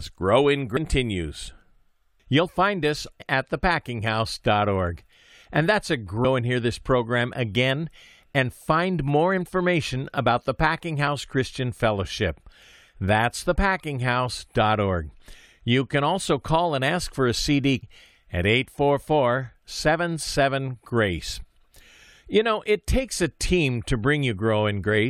Grow in continues. You'll find us at thepackinghouse.org. And that's a great go and hear this program again and find more information about the Packing House Christian Fellowship. That's thepackinghouse.org. You can also call and ask for a CD at 844 77 Grace. You know, it takes a team to bring you Grow in Grace